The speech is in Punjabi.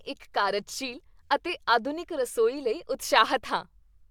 ਇੱਕ ਕਾਰਜਸ਼ੀਲ ਅਤੇ ਆਧੁਨਿਕ ਰਸੋਈ ਲਈ ਉਤਸ਼ਾਹਿਤ ਹਾਂ।